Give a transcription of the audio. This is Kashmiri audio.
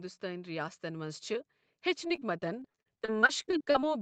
ہندوستٲنی ریاستن منٛز چھِ ہیچھنٕکۍ متن تہٕ مشقہٕ کم و بیش